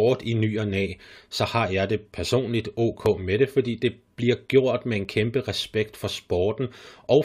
hårdt i ny og næ, så har jeg det personligt ok med det, fordi det bliver gjort med en kæmpe respekt for sporten og